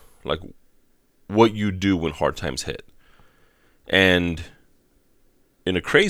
like what you do when hard times hit, and in a crazy